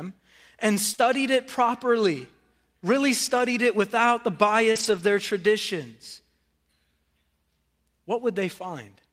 and studied it properly, really studied it without the bias of their traditions. What would they find?